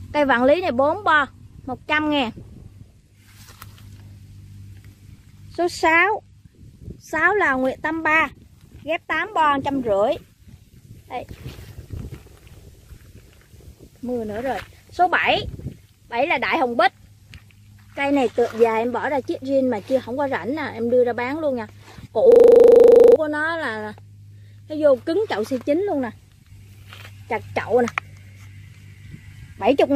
cây vạn lý này 4 bo 100 ngàn số 6 6 là Nguyệt Tâm 3 ghép 8 bo 150 đây mưa nữa rồi số 7 7 là Đại Hồng Bích cây này tự già em bỏ ra chiếc riêng mà chưa không có rảnh nè à, em đưa ra bán luôn nha củ của nó là nó vô cứng chậu xe chín luôn nè chặt chậu nè 70